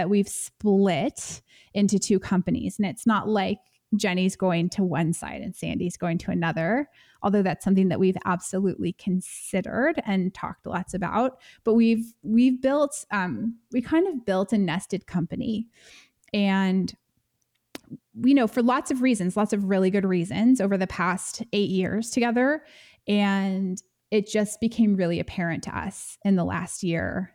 we've split into two companies and it's not like Jeni's going to one side and Sandy's going to another, although that's something that we've absolutely considered and talked lots about. But we've we've built um, we kind of built a nested company, and we know for lots of reasons, lots of really good reasons over the past eight years together, and it just became really apparent to us in the last year